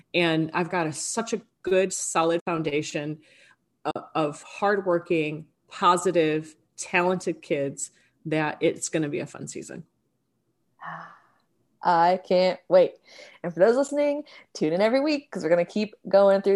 and I've got a, such a good solid foundation of, uh, of hardworking, positive, talented kids that it's going to be a fun season. I can't wait. And for those listening, tune in every week because we're going to keep going through